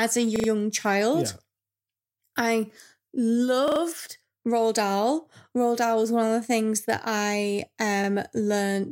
as a young child. Yeah. I loved Roald Dahl. Roald Dahl was one of the things that I um, learned